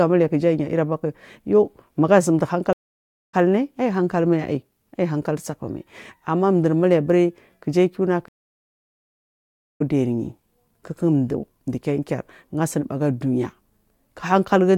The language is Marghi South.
muliya yayiri baku maga sumdu hakalajaku hankal ni hakalmai tsapu ama mduri muliya kuji kiuni godirrij kukun mdu mdu kinkir ungu aaini bu aga mdu aga dunya hakal guda